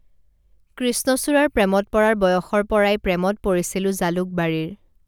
কৃষ্ণচূড়াৰ প্ৰেমত পৰাৰ বয়সৰ পৰাই প্ৰেমত পৰিছিলোঁ জালুকবাৰীৰ